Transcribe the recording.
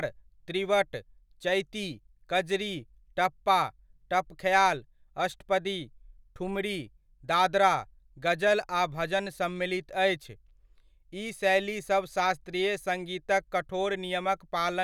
त्रिवट, चैती, कजरी, टप्पा, टप ख्याल, अष्टपदी, ठुमरी, दादरा, गजल आ भजन सम्मिलित अछि। ई शैलीसभ शास्त्रीय संगीतक कठोर नियमक पालन